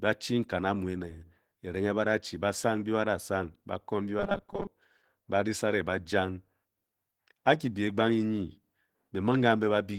ba chi n-kan a-mu ene erenghe ba da chi ba sang mbi ba da sang ba kor mbi ba da kor, ba risare ba jang, e-ki be e-gbang enyi be mung kambe ba be